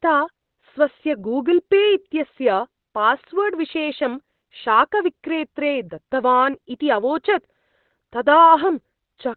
पिता स्वस्य Google pay इत्यस्य पास्वर्ड्विशेषं शाकविक्रेत्रे दत्तवान् इति अवोचत् तदा अहं